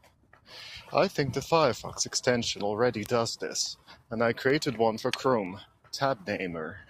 I think the Firefox extension already does this, and I created one for Chrome, Tab Namer.